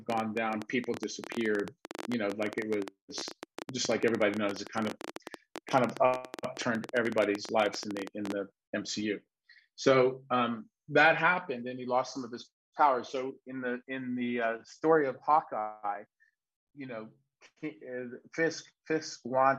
gone down people disappeared you know like it was just like everybody knows it kind of kind of upturned everybody's lives in the in the mcu so um, that happened and he lost some of his power so in the in the uh, story of hawkeye you know uh, Fisk Fisk wants